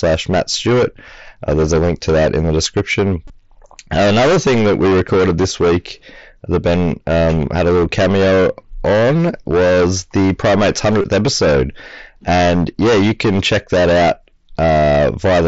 slash Matt Stewart. Uh, there's a link to that in the description. Another thing that we recorded this week that Ben um, had a little cameo on was the Primates 100th episode. And yeah, you can check that out uh, via the